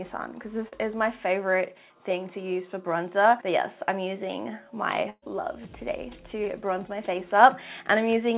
Sun because this is my favorite thing to use for bronzer. But yes, I'm using my love today to bronze my face up. And I'm using